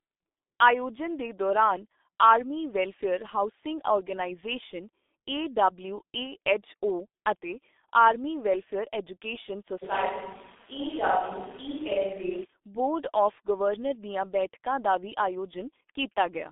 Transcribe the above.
ਆਯੋਜਨ ਦੇ ਦੌਰਾਨ Army Welfare Housing Organisation AWHO ਅਤੇ Army Welfare Education Society AWES ਦੇ ਬੋਰਡ ਆਵ੍ ਗਵਰਨਰ ਦੀਆਂ ਬੈਠਕਾਂ ਦਾ ਵੀ ਆਯੋਜਨ ਕੀਤਾ ਗਿਆ।